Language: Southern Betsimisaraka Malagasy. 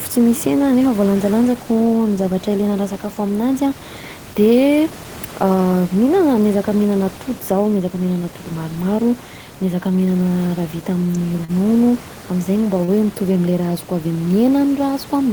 tsy misy hena nefa voalanjalanjako ny zavatra ilaina ara-sakafo aminanjy an, de mihinana, miezaka mihinana atody zaho, miezaka mihinana atody maromaro, miezaka mihinana raha vita amin'ny ronono am'zegny mba hoe mitovy amle raha azoko avy amin'ny hena ny raha azoko